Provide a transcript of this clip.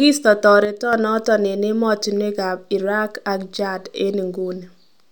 Kogisto terenoton en emotunwek ab Iraq ak Chad en ingunii.